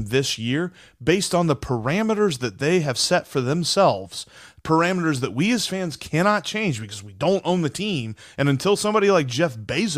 this year based on the parameters that they have set for themselves parameters that we as fans cannot change because we don't own the team. And until somebody like Jeff Bezos